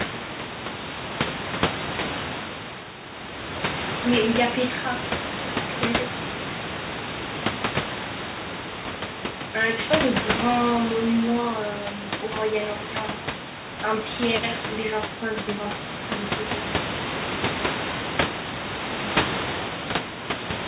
mais où il y a Petra. Tu connais Petra? Euh, tu vois le grand monument euh, au Moyen-Orient, en pierre où les gens se posent devant pour prendre des photos. Une espèce.